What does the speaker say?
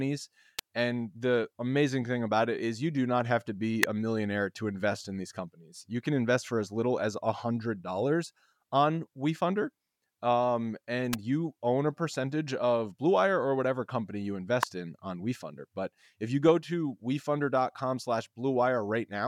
And the amazing thing about it is you do not have to be a millionaire to invest in these companies. You can invest for as little as $100 on WeFunder um, and you own a percentage of Blue Wire or whatever company you invest in on WeFunder. But if you go to WeFunder.com slash Blue Wire right now,